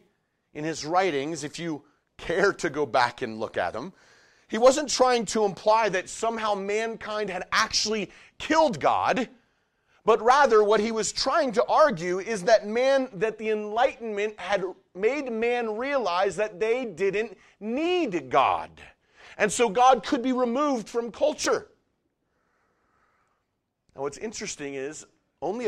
in his writings, if you care to go back and look at them, he wasn't trying to imply that somehow mankind had actually killed God, but rather what he was trying to argue is that man that the enlightenment had made man realize that they didn't need God. And so God could be removed from culture. Now what's interesting is only